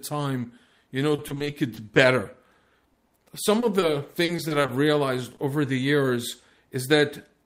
time you know to make it better some of the things that I've realized over the years is that